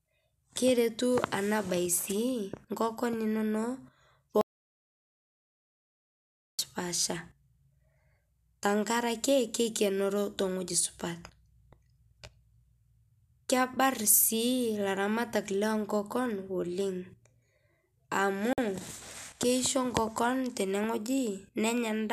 Kereetu ana baye sii nkokoon enono pee naapashpasha tang'araki keikenoreo te ng'oji supaat. Keebaar sii laramaat le nkokoon oleng amu keishoo nkokoon tene ng'ojii nenyaa